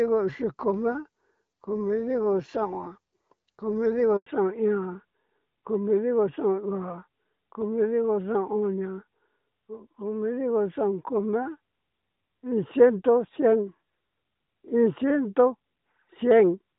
uxi komia, komidiko xaon a, komidiko xaon uu a, komidiko xaon onia, komidiko xaon komia iin ciento cien iin ciento cien.